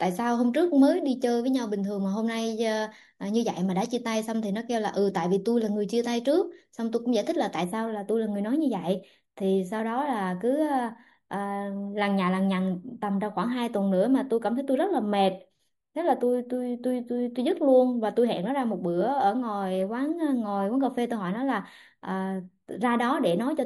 tại sao hôm trước mới đi chơi với nhau bình thường mà hôm nay ờ, à, như vậy mà đã chia tay xong thì nó kêu là ừ tại vì tôi là người chia tay trước xong tôi cũng giải thích là tại sao là tôi là người nói như vậy thì sau đó là cứ ờ, à, lằng nhà lằng nhằng tầm đâu khoảng 2 tuần nữa mà tôi cảm thấy tôi rất là mệt thế là tôi tôi tôi tôi tôi dứt luôn và tôi hẹn nó ra một bữa ở ngoài quán ờ, ngồi quán cà phê tôi hỏi nó là à, ra đó để nói cho